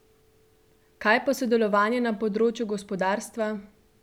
Kaj pa sodelovanje na področju gospodarstva?